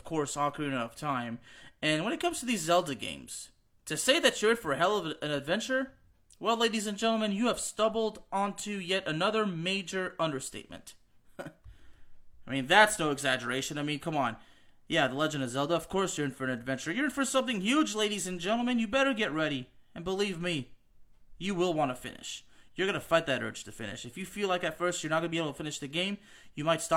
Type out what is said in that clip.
course, Ocarina of Time. And when it comes to these Zelda games, to say that you're in for a hell of an adventure, well, ladies and gentlemen, you have stumbled onto yet another major understatement. I mean, that's no exaggeration. I mean, come on yeah, The Legend of Zelda. Of course, you're in for an adventure. You're in for something huge, ladies and gentlemen. You better get ready. And believe me, you will want to finish. You're going to fight that urge to finish. If you feel like at first you're not going to be able to finish the game, you might stop